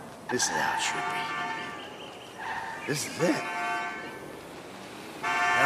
This is how it should be. This is it.